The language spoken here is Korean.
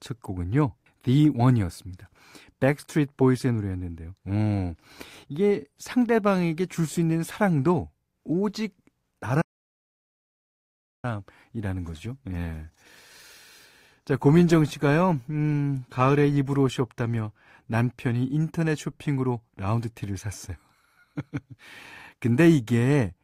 첫 곡은요. The One이었습니다. Backstreet Boys의 노래였는데요. 오, 음, 이게 상대방에게 줄 수 있는 사랑도 오직 나라는 사람이라는 거죠. 예. 자, 고민정 씨가요, 음, 가을에 입을 옷이 없다며 남편이 인터넷 쇼핑으로 라운드티를 샀어요. 근데 이게